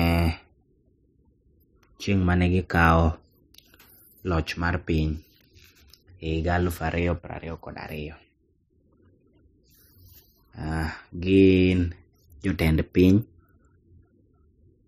chieng' mane gikao loch mar piny e higa aluf ariyo pir ariyo kod ariyo. Gin jotend piny,